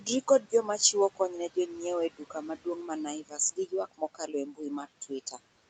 tudri kod joma chiwo kony ne jonyiewo e duka mauong' ma naivas gi ywak mokalo e mbui mar twita